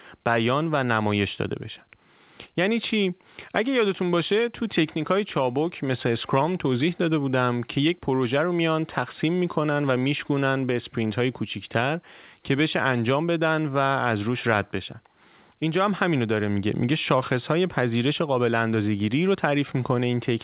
بیان و نمایش داده بشن یعنی چی اگه یادتون باشه تو تکنیک های چابک مثل اسکرام توضیح داده بودم که یک پروژه رو میان تقسیم میکنن و میشکونن به سپرینت های کوچیکتر که بشه انجام بدن و از روش رد بشن اینجا هم همینو داره میگه میگه شاخص های پذیرش قابل اندازهگیری رو تعریف میکنه این